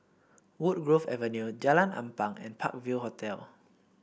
Woodgrove Avenue Jalan Ampang and Park View Hotel